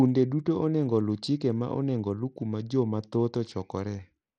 duto onego oluw chike ma onego oluw kuma jo mathoth ockokre .